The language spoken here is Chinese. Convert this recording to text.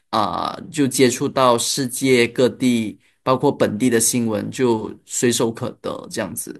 啊、就接触到世界各地，包括本地的新闻，就随手可得这样子。